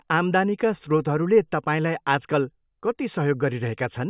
आम्दानीका स्रोतहरूले तपाईँलाई आजकल कति सहयोग गरिरहेका छन्?